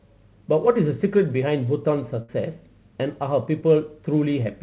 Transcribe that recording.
but what is the secret behind Bhutan's success and are her people truly happy